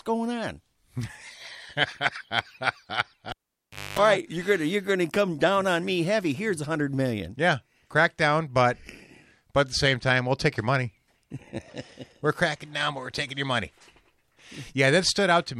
going on? All right, you're gonna you're gonna come down on me heavy. Here's a hundred million. Yeah, crack down, but but at the same time, we'll take your money. we're cracking down, but we're taking your money. Yeah, that stood out to